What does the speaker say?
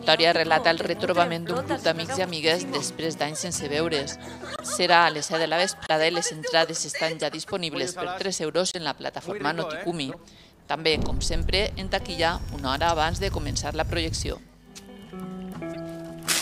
historia relata el de d'un grup amigos i amigues de d'anys sense veure's. Será a les de la vesprada y las entradas están ya disponibles por 3 euros en la plataforma ¿eh? Noticumi. También, como siempre, en taquilla una hora antes de comenzar la proyección.